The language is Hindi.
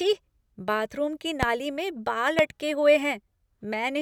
छी! बाथरूम की नाली में बाल अटके हुए हैं। मैं नहीं